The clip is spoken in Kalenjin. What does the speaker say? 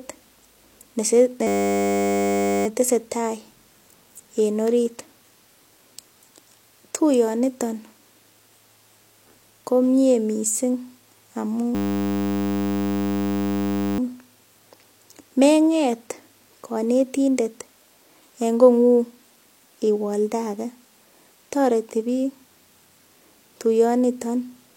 ne tesetai en orit. Tuiyonito komie mising amun meng'et konetindet en kong'ung iwe oldage. Toreti biik tuiyonito